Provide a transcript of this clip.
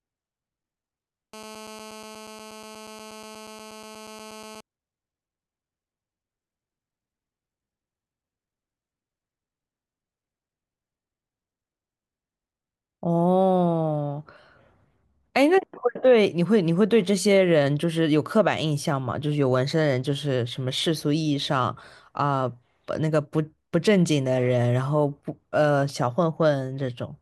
哦，哎，那你会对你会你会对这些人就是有刻板印象吗？就是有纹身的人，就是什么世俗意义上啊，不那个不不正经的人，然后不呃小混混这种。